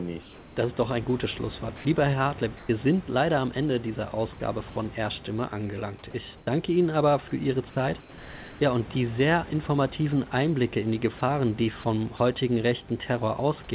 nicht. Das ist doch ein gutes Schlusswort. Lieber Herr Hartleb, wir sind leider am Ende dieser Ausgabe von R-Stimme angelangt. Ich danke Ihnen aber für Ihre Zeit. Ja, und die sehr informativen Einblicke in die Gefahren, die vom heutigen rechten Terror ausgehen.